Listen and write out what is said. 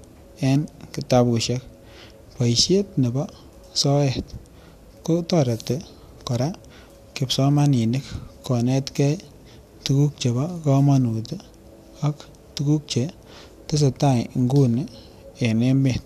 en kitabusiek boisiet nebo soet kotoreti kora kipsomaninik konetgei tuguk chebo kamanut ak tuguk Che tesetai nguni